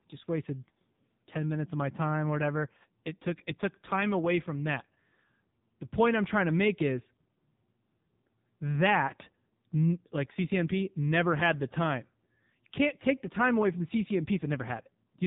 just wasted 10 minutes of my time or whatever. It took it took time away from that. The point I'm trying to make is that like CCNP never had the time. You can't take the time away from the CCNP if it never had it. Do